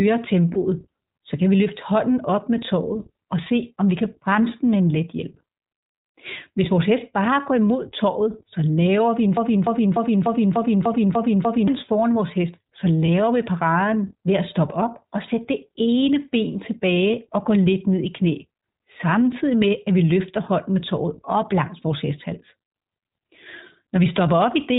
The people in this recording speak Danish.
øger tempoet, så kan vi løfte hånden op med toget og se, om vi kan bremse den med en let hjælp. Hvis vores hest bare går imod toget, så laver vi en baglæns foran vores hest, så laver vi paraden ved at stoppe op og sætte det ene ben tilbage og gå lidt ned i knæ samtidig med, at vi løfter hånden med tåret op langs vores hesthals. Når vi stopper op i det,